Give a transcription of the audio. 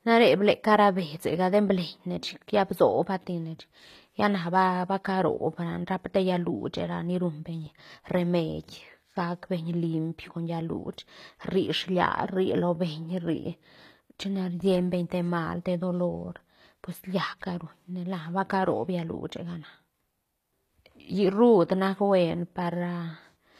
Na re bleca ra besega den bleñne chic lla bisoba tine lla na ba- ba carob rane ra pa te llaä luche ra ni ruñ beñ remeid gac beñ liimp con llaä luuch rri slia rri lo beñ rri china rsien beñ te mal te dolor pues llaäc ga ruñne na ba caroob llaä luchegana llií ruut nac buen par a